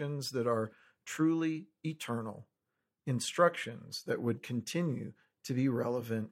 that are truly eternal, instructions that would continue to be relevant